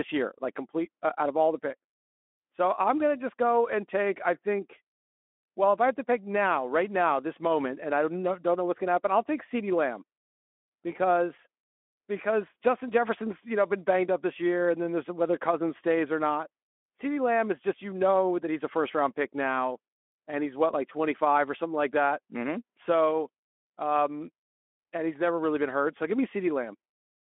year, like complete uh, out of all the picks. So I'm going to just go and take, I think, well, if I have to pick now, right now, this moment, and I don't know, don't know what's going to happen, I'll take CeeDee Lamb because because Justin Jefferson's, you know, been banged up this year, and then there's whether Cousins stays or not. CeeDee Lamb is just you know that he's a first round pick now, and he's what like 25 or something like that. Mm-hmm. So, um, and he's never really been hurt. So give me CeeDee Lamb.